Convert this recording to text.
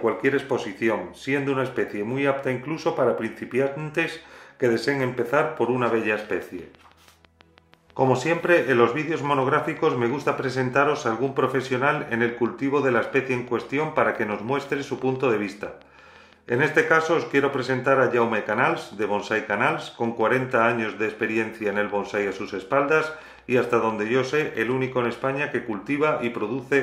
cualquier exposición, siendo una especie muy apta incluso para principiantes que deseen empezar por una bella especie. Como siempre, en los vídeos monográficos me gusta presentaros a algún profesional en el cultivo de la especie en cuestión para que nos muestre su punto de vista. En este caso os quiero presentar a Jaume Canals, de Bonsai Canals, con 40 años de experiencia en el bonsai a sus espaldas y hasta donde yo sé, el único en España que cultiva y produce